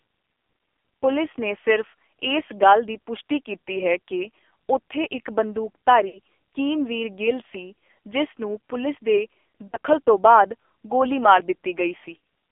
Police ਨੇ ਸਿਰਫ਼ ਇਸ ਗੱਲ ਦੀ ਪੁਸ਼ਟੀ ਕੀਤੀ ਹੈ ਕਿ ਉੱਥੇ ਇੱਕ ਬੰਦੂਕਧਾਰੀ ਕਿਮਵੀਰ ਗਿੱਲ ਸੀ, ਜਿਸ ਨੂੰ 'ਪੁਲਿਸ ਦੇ ਦਖ਼ਲ ਤੋਂ ਬਾਅਦ' ਗੋਲੀ ਮਾਰ ਦਿੱਤੀ ਗਈ ਸੀ।